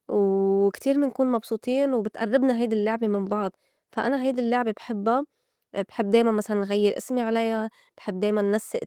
وكتير منكون مبسوطين وبتقرّبنا هيدي اللّعبة من بعض فا أنا هيدي اللّعبة بحبّا بحب دايماً مسلاً غيّر إسمي عليا، بحب دايماً نسّئ